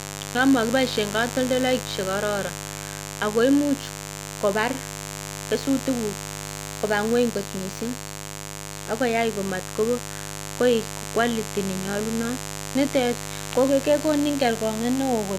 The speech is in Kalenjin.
no makiboishe katoltolek chekororon. Ako much kopar kesutikuk kopa ng'weny kot mising akoyai amatkoek quality nenyolunot nitet kekonin kerkon'get neo kot